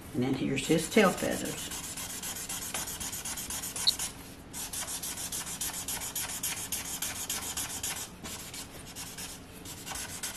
And then here's his tail feathers.